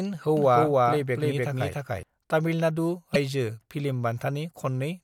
हौआ प्लेबैकनि थाखाय तामिलनाडु रायजो फिल्म बान्थानि खननै